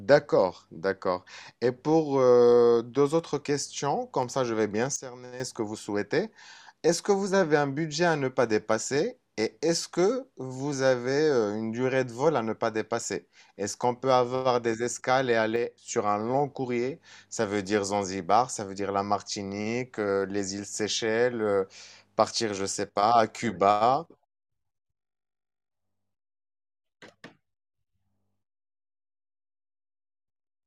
D'accord, d'accord. Et pour euh, deux autres questions, comme ça je vais bien cerner ce que vous souhaitez. Est-ce que vous avez un budget à ne pas dépasser? Et est-ce que vous avez euh, une durée de vol à ne pas dépasser? Est-ce qu'on peut avoir des escales et aller sur un long courrier? Ça veut dire Zanzibar, ça veut dire la Martinique, euh, les îles Seychelles, euh, partir, je sais pas, à Cuba.